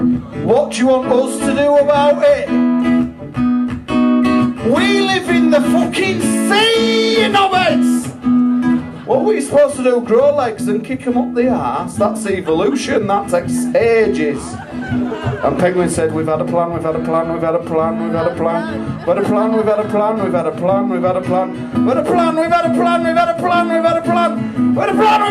what do you want us to do about it? We live in the fucking sea of it! What are we supposed to do? Grow legs and kick them up the arse? That's evolution, that takes ages. And Penguin said, We've had a plan, we've had a plan, we've had a plan, we've had a plan. We've had a plan, we've had a plan, we've had a plan, we've had a plan. We've had a plan, we've had a plan, we've had a plan, we've had a plan. We've had a plan, we've